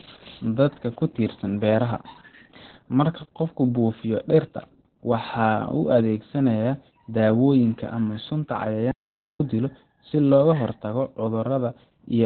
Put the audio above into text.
dadka ku tiirsan beeraha. Marka qofku buufiyo dhirta, waxa uu adeegsanayaa dawooyin ama sunta cayayaanka dilo si looga hortago cudurada iyo